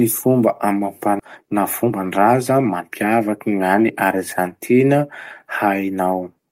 gny fomba amam-panao na fomban-draza mampiavaky gn'any Arzantina hainao?